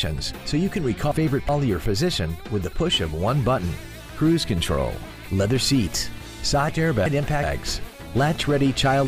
so you can recall your favorite position with the push of one button, cruise control, leather seats, side impact airbags, latch-ready child